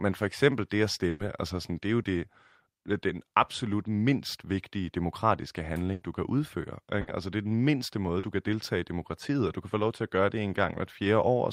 Men for eksempel det at stemme, altså sådan, det er jo det, den absolut mindst vigtige demokratiske handling, du kan udføre. Ikke? Altså det er den mindste måde, du kan deltage i demokratiet, og du kan få lov til at gøre det en gang hvert fjerde år, og